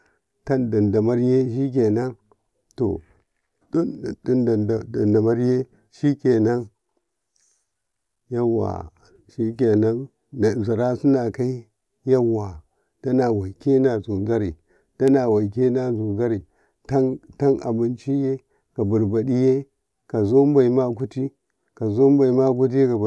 didamarye danawake nazutunata didamarta shikan to tida didamarye shiken yawa shiken nazaresinekaye 'yauwa da na waikena zu zare danawaike na somazare danawaike na somazare ten'abicaye ka kabur badima kutika